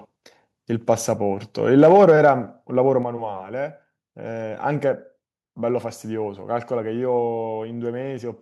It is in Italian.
il passaporto. Il lavoro era un lavoro manuale, eh, anche bello fastidioso. Calcola che io in due mesi ho